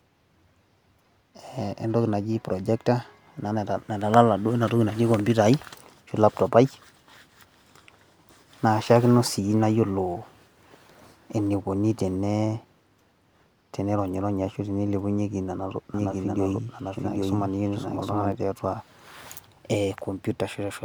entoki naaji projector naitalala duo computer ai ashu laptop nakishakino sii nayiolo enikoni teneironyi ashu enikoni tenilepunyieki nena video ashu ina kisuma enikoni tenei sumi iltung'anak computer ashu